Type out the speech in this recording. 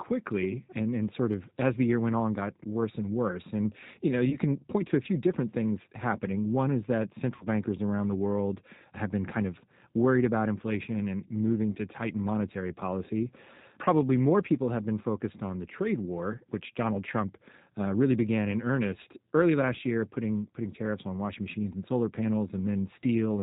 quickly and, and sort of as the year went on got worse and worse. And, you know, you can point to a few different things happening. One is that central bankers around the world have been kind of worried about inflation and moving to tighten monetary policy. Probably more people have been focused on the trade war, which Donald Trump uh, really began in earnest early last year, putting putting tariffs on washing machines and solar panels, and then steel,